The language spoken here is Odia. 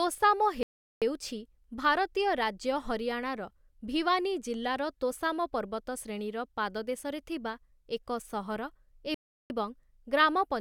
ତୋଶାମ, ହେଉଛି ଭାରତୀୟ ରାଜ୍ୟ ହରିୟାଣାର ଭିୱାନୀ ଜିଲ୍ଲାର ତୋଶାମ ପର୍ବତଶ୍ରେଣୀର ପାଦଦେଶରେ ଥିବା ଏକ ସହର ଏବଂ ଗ୍ରାମ